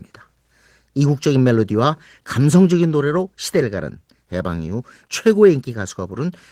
됩니다. 이국적인 멜로디와 감성적인 노래로 시대를 가른 해방 이후 최고의 인기 가수가 부른